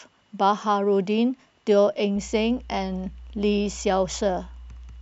Baharudin Teo Eng Seng and Lee Seow Ser